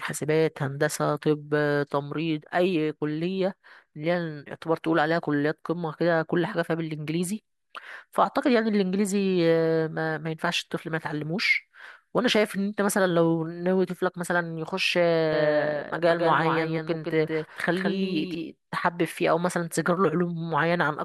حاسبات هندسه طب تمريض اي كليه اللي هي يعتبر تقول عليها كليات قمه كده كل حاجه فيها بالانجليزي فاعتقد يعني الانجليزي آه، ما, ما ينفعش الطفل ما يتعلموش وانا شايف ان انت مثلا لو ناوي طفلك مثلا يخش آه، مجال معين ممكن ت- تخليه ت- تحبب فيه او مثلا تذكر له علوم معينه عن